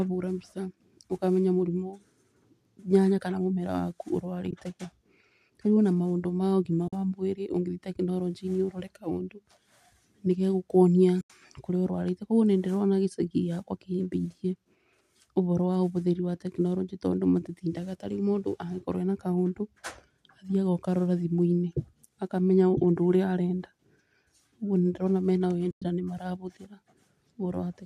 wahũra mbica ũkamenya mũrimũ nyanya kana mũmera waku ĩrwarĩte kũ. Tarĩu ona maũndũ ma ũgima wa mwĩrĩ ũngĩ thiĩ tekinoronjĩ-inĩ ũrore kaũndũ nĩ gegũkuonia kũrĩa ũrwarĩte. Koguo nĩ ndĩrona gĩcagi gĩakwa kĩhĩmbĩirie ũboro wa ũbũthiri wa tekinoronjĩ tondũ andũ matitindaga tarĩu mũndũ angĩkorwo ena kaũndũ ũthiaga ũkarora thimũ-inĩ, akamenya ũndũ ũrĩa arenda nĩma nĩ ndĩrona mena wendi na nĩ marabũthĩra ũboro wa